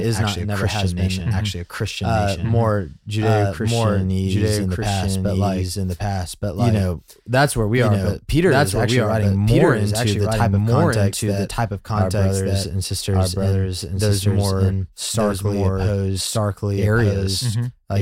is not and never has been actually a Christian nation. Mm-hmm. Uh, more Judeo Christianese in the past, but like, you know, that's where we are. But Peter is actually writing more into the type of context that our brothers and sisters in those more starkly opposed